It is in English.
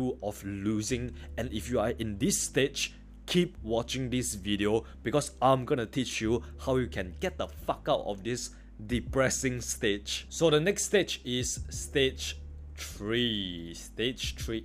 2 of losing. And if you are in this stage, keep watching this video because I'm gonna teach you how you can get the fuck out of this depressing stage. So the next stage is stage three. Stage three